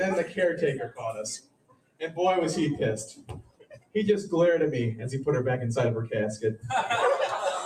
then the caretaker caught us. And boy was he pissed. He just glared at me as he put her back inside of her casket.